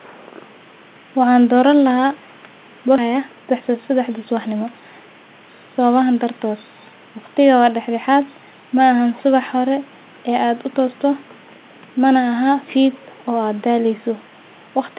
Waxaan doran laha baska baxaya sexad da subaxnimo sababahan dartod; watiga wa dadaxad maaahan subax hore ee ad ku tosto mana ahan fid oo ad daleyso. Waqtiga